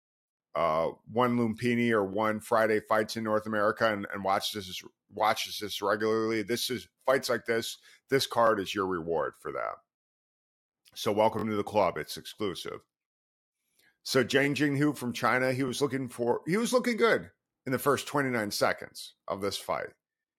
uh, one Lumpinee or one Friday fights in North America and, and watches this watches this regularly, this is fights like this. This card is your reward for that. So welcome to the club. It's exclusive. So Zhang Jinhu from China, he was looking for he was looking good in the first 29 seconds of this fight.